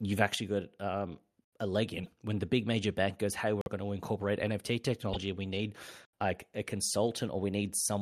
you've actually got um, a leg in when the big major bank goes, "Hey, we're going to incorporate NFT technology. We need like a consultant, or we need someone